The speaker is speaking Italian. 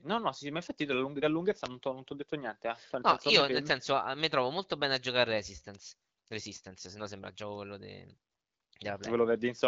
no, no, sì, ma infatti della, lung- della lunghezza non ti ho detto niente. Eh. Cioè, no, io nel senso mi trovo molto bene a giocare Resistance, Resistance, se no sembra gioco quello di... De... Play. Quello di